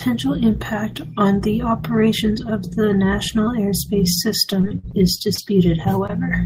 potential impact on the operations of the national airspace system is disputed, however.